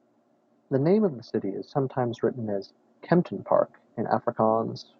The name of the city is sometimes written as "Kemptonpark" in Afrikaans.